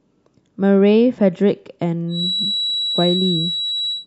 Murray Frederick and Wylie